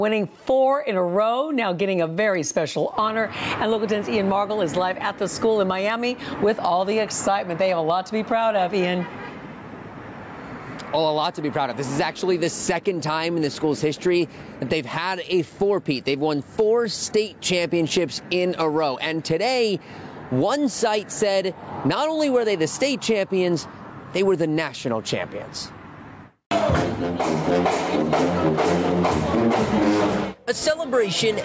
winning four in a row, now getting a very special honor. And Local 10's Ian Margol is live at the school in Miami with all the excitement. They have a lot to be proud of, Ian. Oh, a lot to be proud of. This is actually the second time in the school's history that they've had a four-peat. They've won four state championships in a row. And today, one site said not only were they the state champions, they were the national champions. A celebration